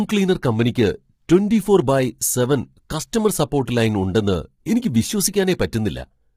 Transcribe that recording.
Cleaner കമ്പനിക്ക് twenty four by seven customer support line ഉണ്ടെന്ന് എനിക്ക് വിശ്വസിക്കാനേ പറ്റുന്നില്ല.